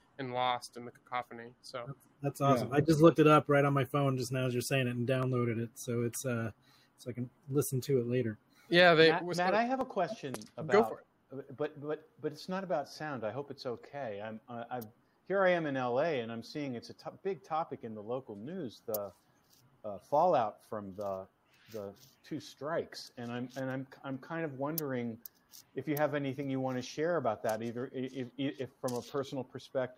and lost in the cacophony. So that's, that's awesome. Yeah. I just looked it up right on my phone just now as you're saying it and downloaded it. So it's uh, so I can listen to it later. Yeah, they, Matt, Matt I have a question about. Go for it. But but but it's not about sound. I hope it's okay. I'm I've here I am in LA, and I'm seeing it's a big topic in the local news. The uh, fallout from the the two strikes, and I'm and I'm I'm kind of wondering if you have anything you want to share about that, either if, if, from a personal perspective